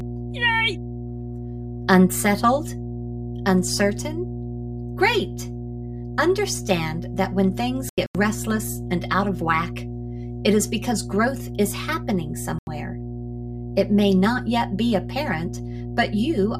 Yay! Unsettled? Uncertain? Great! Understand that when things restless and out of whack, it is because growth is happening somewhere it may not yet be apparent, but you